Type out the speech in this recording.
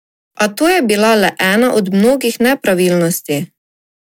A to je bila le ena od mnogih nepravilnosti.